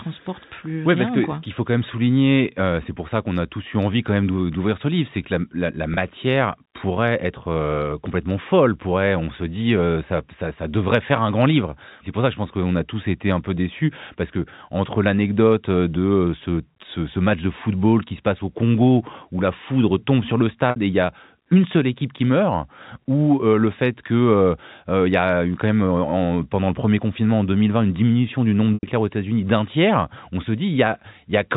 transporte plus. Oui, parce que ce qu'il faut quand même souligner, euh, c'est pour ça qu'on a tous eu envie quand même d'ouvrir ce livre, c'est que la, la matière pourrait être euh, complètement folle, pourrait, on se dit, euh, ça, ça, devrait faire un grand livre. C'est pour ça que je pense qu'on a tous été un peu déçus, parce que entre l'anecdote euh, de ce, ce, match de football qui se passe au Congo, où la foudre tombe sur le stade et il y a une seule équipe qui meurt, ou le fait que il y a eu quand même pendant le premier confinement en 2020 une diminution du nombre d'éclairs aux États-Unis d'un tiers, on se dit il y a, y a quand